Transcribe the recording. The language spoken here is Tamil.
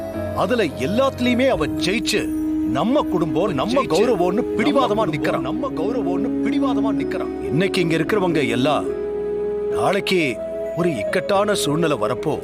அதுல எல்லாத்துலயுமே அவ ஜெயிச்சு நம்ம குடும்பம் நம்ம கௌரவம்னு பிடிவாதமா நிக்கிறான் இன்னைக்கு இங்க இருக்கிறவங்க எல்லாம் நாளைக்கு ஒரு இக்கட்டான சூழ்நிலை வரப்போ